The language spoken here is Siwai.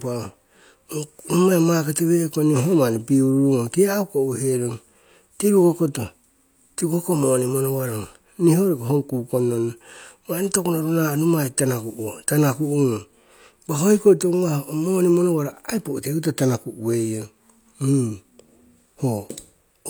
impa nommai markete we'kong ningi ho manni piururu ngong, kiakuko uwiherong, tiruko koto tiko hoko moni monowarong. Niho roki ho kukong nong, mani toku noru nahah nommai tanaku, tanaku' ngung, impa hoi ko tiwo ngawah ong moni monowaro ai po'te koto tanaku'wei yong.